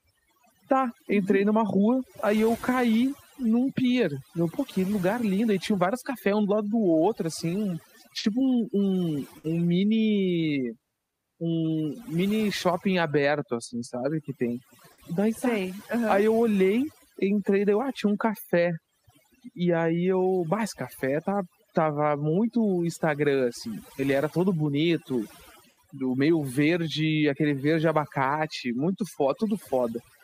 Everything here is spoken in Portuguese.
Tá, entrei uhum. numa rua, aí eu caí num pier. Eu, Pô, que lugar lindo. E tinha vários cafés um do lado do outro, assim, um, tipo um, um, um mini. Um mini shopping aberto, assim, sabe? Que tem. Daí tá. Sei, uhum. Aí eu olhei, entrei, daí eu, ah, tinha um café. E aí eu, bah, esse café tá, tava muito Instagram, assim. Ele era todo bonito, do meio verde, aquele verde abacate, muito foda, tudo foda.